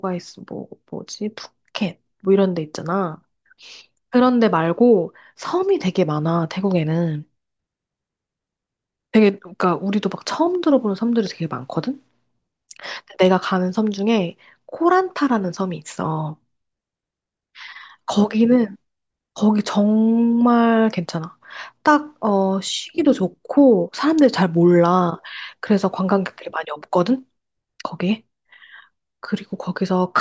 있어, 뭐, 뭐지? 푸켓, 뭐 이런 데 있잖아. 그런 데 말고 섬이 되게 많아, 태국에는. 되게, 그러니까 우리도 막 처음 들어보는 섬들이 되게 많거든? 내가 가는 섬 중에 코란타라는 섬이 있어. 거기는, 거기 정말 괜찮아. 딱, 어, 쉬기도 좋고, 사람들이 잘 몰라. 그래서 관광객들이 많이 없거든? 거기에. 그리고 거기서